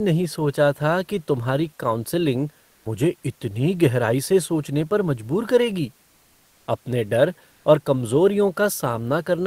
नहीं सोचा था कि तुम्हारी काउंसलिंग मुझे इतनी गहराई से सोचने पर मजबूर करेगी! अपने डर और कमज़ोरियों का सामना करना